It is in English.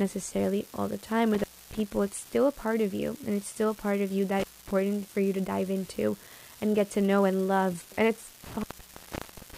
necessarily all the time with people, it's still a part of you, and it's still a part of you that important for you to dive into and get to know and love. And it's